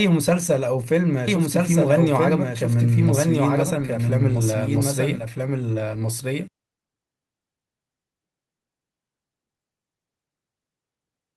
مسلسل او فيلم شفت فيه مغني وعجبك من المصريين مثلا الافلام ال- المصريه